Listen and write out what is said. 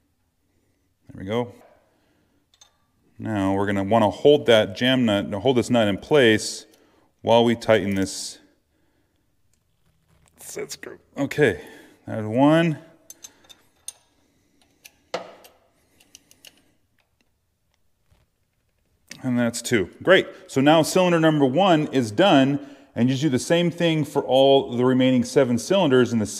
There we go. Now we're going to want to hold that jam nut, hold this nut in place while we tighten this set screw. Okay, there's one. And that's two. Great. So now cylinder number one is done, and you do the same thing for all the remaining seven cylinders in the